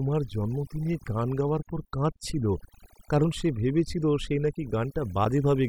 জন্মদিনে গান গাওয়ার পর কাঁদছিল কারণ সে ভেবেছিল সে নাকি গানটা বাজেভাবে